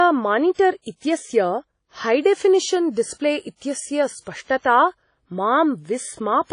Monitor इत्यस्य high definition display इत्यस्य स्पष्टता मां विस्मापयति।